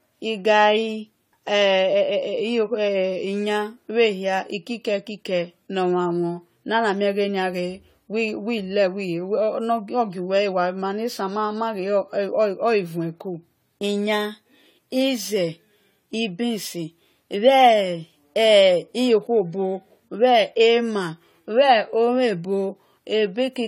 igai e̱ iya bhe hia ikike-ikike no mhan mhon na-na mie welghe wi le wil ghi e̱ ma na san maghi o̱ oghi vue ko iya-ize-beans-iyokhobo bhe ema bhe-omhebo ebekeke